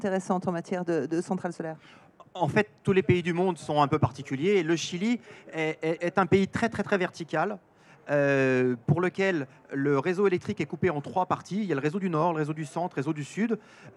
intéressante en matière de, de centrales solaires. En fait, tous les pays du monde sont un peu particuliers. le Chili est, un pays très, très, très vertical. pour lequel le réseau électrique est coupé en trois parties. Il y a le réseau du nord, le réseau du centre, le réseau du sud,